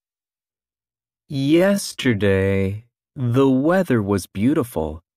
Yesterday, the weather was beautiful.